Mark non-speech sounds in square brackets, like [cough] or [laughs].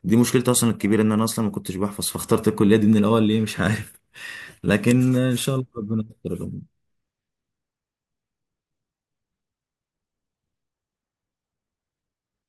مشكلتي اصلا الكبيره ان انا اصلا ما كنتش بحفظ فاخترت الكليه دي من الاول ليه مش عارف [laughs] لكن ان شاء الله ربنا يستر